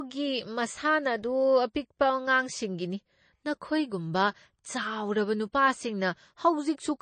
ꯃꯗꯨꯒꯤ ꯃꯁꯥꯟꯅ ꯑꯗꯨ ꯑꯄꯤꯛꯄ ꯑꯉꯥꯡꯁꯤꯡꯒꯤꯅꯤ꯫ ꯅꯈꯣꯏꯒꯨꯝꯕ ꯆꯥꯎꯔꯕ ꯅꯨꯄꯥꯁꯤꯡꯅ ꯍꯧꯖꯤꯛꯁꯨ